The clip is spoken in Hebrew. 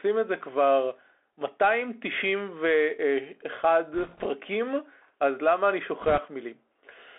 עושים את זה כבר 291 פרקים אז למה אני שוכח מילים.